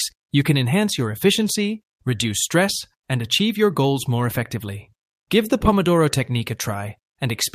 you can enhance your efficiency, reduce stress, and achieve your goals more effectively. Give the Pomodoro Technique a try and